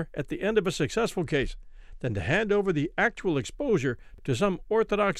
at the end of a successful case than to hand over the actual exposure to some orthodox